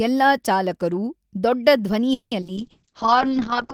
ಎಲ್ಲಾ ಚಾಲಕರೂ ದೊಡ್ಡ ಧ್ವನಿಯಲ್ಲಿ ಹಾರ್ನ್‌